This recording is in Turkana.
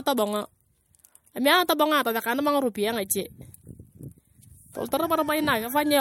atobongo. kime ajong atobongoa atasaka nabo ngaropiyae ngache. atolot robo nabe kifany